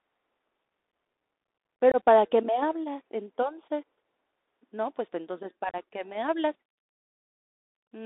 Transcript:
Pero ¿para qué me hablas entonces? No, pues pues, entonces, ¿para qué me hablas?